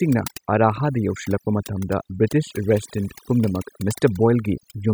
ꯑꯔꯥꯍꯗ ꯌꯧꯁꯤꯜꯂꯛꯄ ꯃꯇꯝꯗ British resident ꯄꯨꯝꯅꯃꯛ ꯃꯤꯁꯇꯔ ꯕꯣꯏꯜꯒꯤ